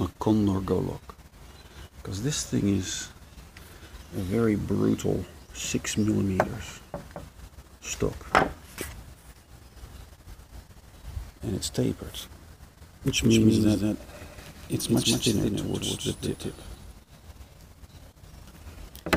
a condor golok. Because this thing is a very brutal 6 millimeters stock. And it's tapered, which means that it's much thinner towards the tip.